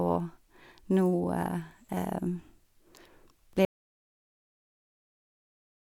Og nå blir det